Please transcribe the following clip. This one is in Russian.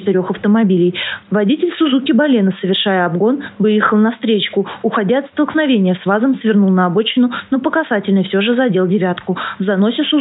четырех автомобилей. Водитель Сузуки Балена, совершая обгон, выехал на встречку. Уходя от столкновения с ВАЗом, свернул на обочину, но по касательной все же задел девятку. В заносе